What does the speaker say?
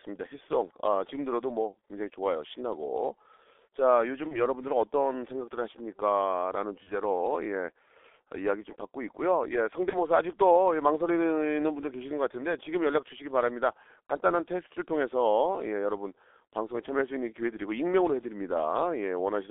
히송. 아, 지금 들어도 뭐 굉장히 좋아요. 신나고. 자, 요즘 여러분들은 어떤 생각들 하십니까? 라는 주제로, 예. 이야기 좀 받고 있고요. 예, 성대모사 아직도 예, 망설이는 분들 계시는 것 같은데 지금 연락 주시기 바랍니다. 간단한 테스트를 통해서 예, 여러분 방송에 참여할 수 있는 기회 드리고 익명으로 해드립니다. 예, 원하시는